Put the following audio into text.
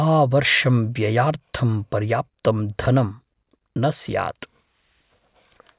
आवर्षं व्ययार्थं पर्याप्तं धनं न स्यात्।